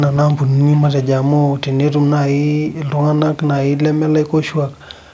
Nena ambunini amu tenetum naaji iltung'ana naijio leme laikoshuak